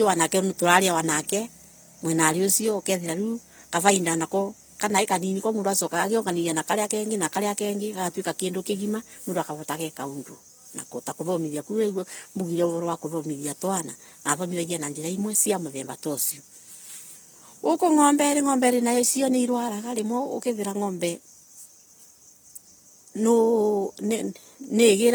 tulalia nake ukethela riu kavaida ka nai kanini ka mundu asokaga akaongelila na kengi na kengi gagatuika kindu kigima ukavuta gwika undu ukavuta kuthomithia twana nathomithagia na njira imwe muthemba tucio. Guku naku ngomberi ngombe ni rwaraga ukethira ngombe ni igire